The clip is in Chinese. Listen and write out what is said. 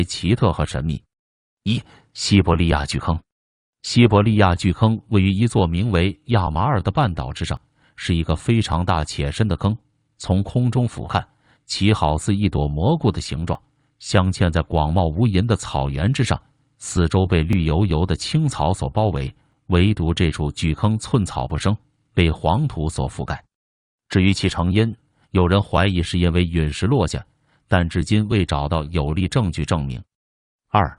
奇特和神秘。一、西伯利亚巨坑。西伯利亚巨坑位于一座名为亚马尔的半岛之上，是一个非常大且深的坑，从空中俯瞰。其好似一朵蘑菇的形状，镶嵌在广袤无垠的草原之上，四周被绿油油的青草所包围，唯独这处巨坑寸草不生，被黄土所覆盖。至于其成因，有人怀疑是因为陨石落下，但至今未找到有力证据证明。二、